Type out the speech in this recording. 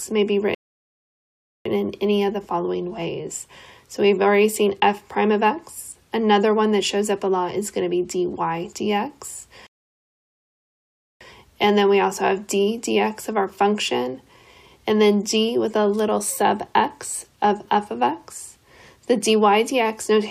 may be written in any of the following ways. So we've already seen f prime of x. Another one that shows up a lot is going to be dy dx. And then we also have d dx of our function. And then d with a little sub x of f of x. The dy dx